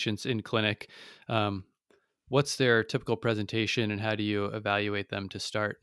in clinic, um, what's their typical presentation and how do you evaluate them to start?